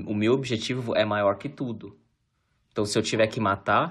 meu objetivo é maior que tudo. Então se eu tiver que matar,